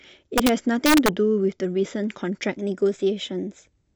IT has nothing to do with the recent contract negotiations